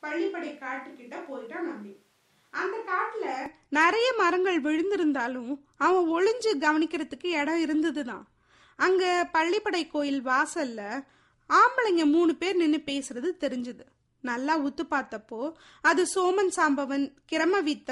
பள்ளிப்படை காட்டுக்கிட்ட போயிட்டான் நம்பி அந்த காட்டில் நிறைய மரங்கள் விழுந்திருந்தாலும் அவன் ஒளிஞ்சு கவனிக்கிறதுக்கு இடம் இருந்தது தான் அங்கே பள்ளிப்படை கோயில் வாசலில் ஆம்பளைங்க மூணு பேர் நின்று பேசுறது தெரிஞ்சுது நல்லா உத்து பார்த்தப்போ அது சோமன் சாம்பவன் கிரமவித்தன்